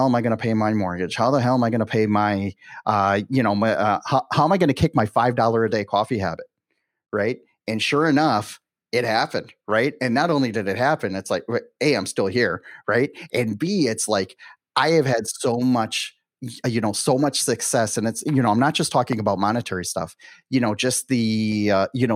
am I going to pay my mortgage? How the hell am I going to pay my, uh, you know, my, uh, how, how am I going to kick my $5 a day coffee habit? Right. And sure enough, it happened, right? And not only did it happen, it's like, A, I'm still here, right? And B, it's like, I have had so much you know so much success and it's you know i'm not just talking about monetary stuff you know just the uh, you know